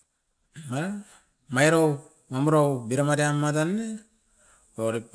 era mairo mamuro biria madi amatan ne. Paua rit